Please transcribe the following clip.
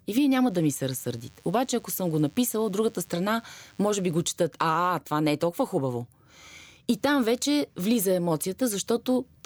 И вие няма да ми се разсърдите. Обаче, ако съм го написала, от другата страна, може би го четат, а, това не е толкова хубаво. И там вече влиза емоцията, защото